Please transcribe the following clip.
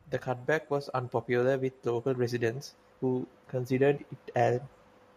The cutback was unpopular with local residents, who considered it an